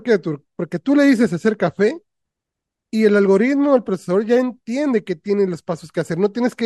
qué, Tur, porque tú le dices hacer café y el algoritmo, el procesador ya entiende que tiene los pasos que hacer. No tienes que